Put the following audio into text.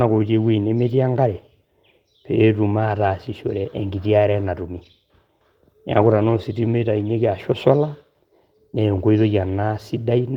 otii ewueji nemetii enkare pee etum ataasishore enkiti are natumi. Niaku tenaa ositima eitayunyieki ashu e solar naa enkoitoi ena sidai